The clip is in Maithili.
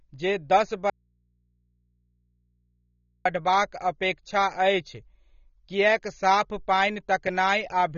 जे दस बढ़बाक अपेक्षा अछि, किएक साफ पानि तकनाय आ